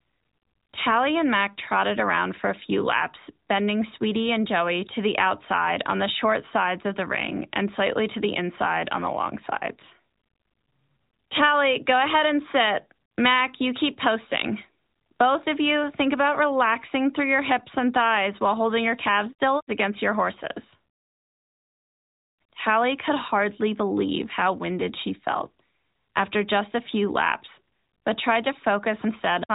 Tally and Mac trotted around for a few laps, bending Sweetie and Joey to the outside on the short sides of the ring and slightly to the inside on the long sides. Tally, go ahead and sit. Mac, you keep posting. Both of you think about relaxing through your hips and thighs while holding your calves still against your horses. Tally could hardly believe how winded she felt after just a few laps, but tried to focus instead